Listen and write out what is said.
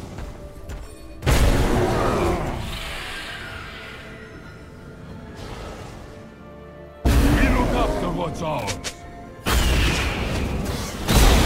Oh.